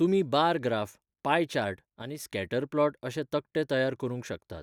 तुमी bar graph, pie chart, आनी scatter plot अशे तकटे तयार करूंक शकतात.